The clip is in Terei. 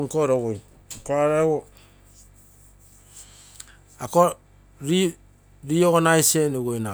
nkologui nkaro egu reorganise enigui,